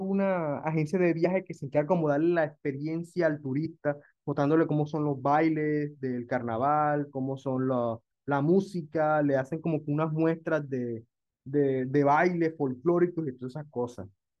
una agencia de viaje que se encarga como darle la experiencia al turista, mostrándole cómo son los bailes del carnaval, cómo son los la música, le hacen como que unas muestras de, de, de baile folclóricos y todas esas cosas.